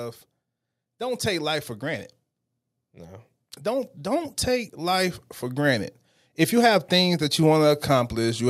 of don't take life for granted. No. Don't don't take life for granted. If you have things that you want to accomplish, you